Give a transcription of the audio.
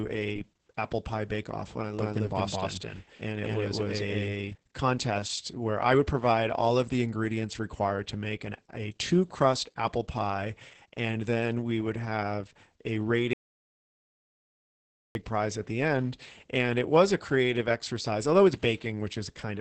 a apple pie bake off when I lived in Boston and it was a contest where I would provide all of the ingredients required to make an, a two crust apple pie. And then we would have a rating big prize at the end. And it was a creative exercise, although it's baking, which is kind